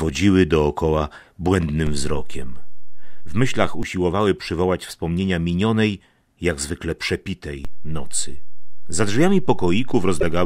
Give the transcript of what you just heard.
wodziły dookoła błędnym wzrokiem. W myślach usiłowały przywołać wspomnienia minionej, jak zwykle przepitej nocy. Za drzwiami pokoików rozlegały